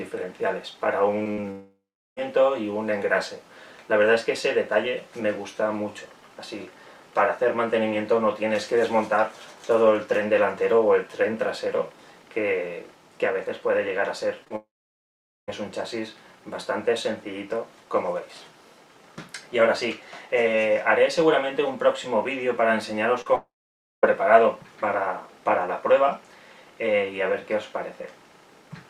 diferenciales para un mantenimiento y un engrase. La verdad es que ese detalle me gusta mucho. Así, para hacer mantenimiento no tienes que desmontar todo el tren delantero o el tren trasero, que, a veces puede llegar a ser un es un chasis bastante sencillito, como veis. Y ahora sí, eh, haré seguramente un próximo vídeo para enseñaros cómo preparado para, para la prueba. Eh, y a ver qué os parece.